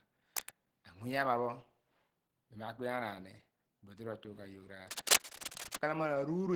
anmuny ehma pho mi makpeanaan ni bull rotuugha gogh raar ghalomo ra aruumuen